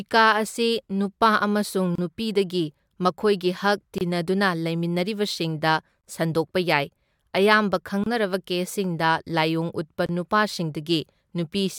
ꯓꯤꯀꯥ ꯑꯁꯤ ꯅꯨꯄꯥ ꯑꯃꯁꯨꯡ ꯅꯨꯄꯤꯗꯒꯤ ꯃꯈꯣꯏꯒꯤ ꯍꯛ ꯇꯤꯟꯅꯗꯨꯅ ꯂꯩꯃꯤꯟꯅꯔꯤꯕꯁꯤꯡꯗ ꯁꯟꯗꯣꯛꯄ ꯌꯥꯏ, ꯑꯌꯥꯝꯕ ꯈꯪꯅꯔꯕ ꯀꯦꯁꯁꯤꯡꯗ ꯂꯥꯏꯑꯣꯡ ꯎꯠꯄ ꯅꯨꯄꯥꯁꯤꯡꯗꯒꯤ ꯅꯨꯄꯤꯁꯤꯡꯗ